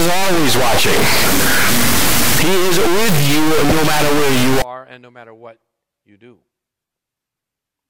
always watching. He is with you no matter where you are and no matter what you do.